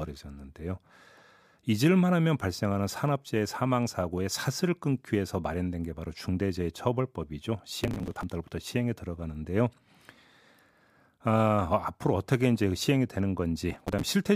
벌어졌는데요. 잊을만 하면 발생하는 산업재해 사망 사고의 사슬을 끊기 위해서 마련된 게 바로 중대재해 처벌법이죠. 시행령도 다음 달부터 시행에 들어가는데요. 아, 어, 앞으로 어떻게 이제 시행이 되는 건지, 그 다음에